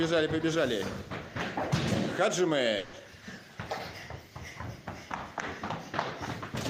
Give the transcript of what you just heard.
побежали, побежали. Хаджиме.